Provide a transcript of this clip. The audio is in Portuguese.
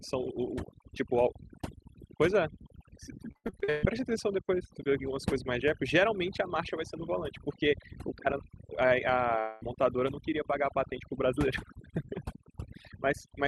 são o, o- tipo, ó, pois é. Se tu- tu- é, preste atenção depois, tu vê algumas coisas mais de época. Geralmente a marcha vai ser no volante, porque o cara, a, montadora não queria pagar a patente pro brasileiro. Mas, mas